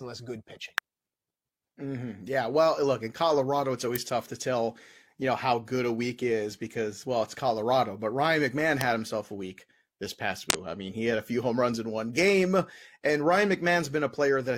and less good pitching. Mm-hmm. Yeah. Well, look, in Colorado, it's always tough to tell, you know, how good a week is because, well, it's Colorado. But Ryan McMahon had himself a week this past too. I mean, he had a few home runs in one game. And Ryan McMahon's been a player that I